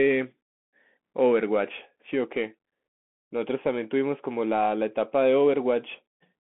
fue Overwatch, ¿sí o qué? Nosotros también tuvimos como la, la etapa de Overwatch.